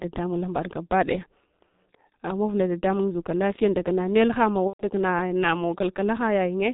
ɗaɗamung lambad gabadaya amavula ɗaɗamung ndzuka lafiya ndagana melha mowo ndaga nomow kalkalaha yayungye